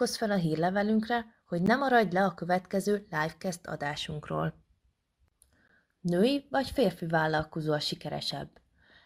fel a hírlevelünkre, hogy ne maradj le a következő livecast adásunkról. Női vagy férfi vállalkozó a sikeresebb?